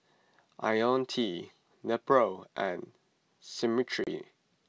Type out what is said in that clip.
Ionil T Nepro and